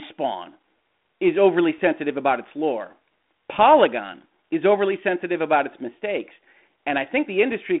Respawn is overly sensitive about its lore. Polygon is overly sensitive about its mistakes. And I think the industry